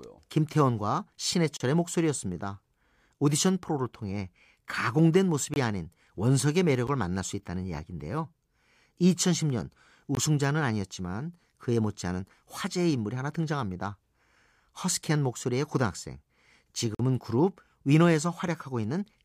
김태원과 신해철의 목소리였습니다. 오디션 프로를 통해 가공된 모습이 아닌 원석의 매력을 만날 수 있다는 이야기인데요. 2010년 우승자는 아니었지만 그에 못지않은 화제의 인물이 하나 등장합니다. 허스키한 목소리의 고등학생, 지금은 그룹 위너에서 활약하고 있는